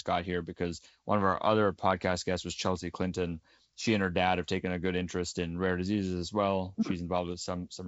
got here because one of our other podcast guests was Chelsea Clinton. She and her dad have taken a good interest in rare diseases as well. Mm-hmm. She's involved with some some